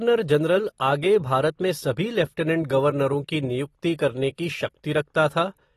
general आगे भारत में सभी लेफ़्टिनेंट गवर्नरों को नियुक्त करने की शक्ति रखता था,